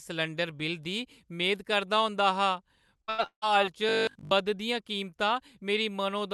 cylinder बिल्लै दी मेद करदा होंदा हा, पर हाल च बधदियां कीमतां मेरी मनोदशा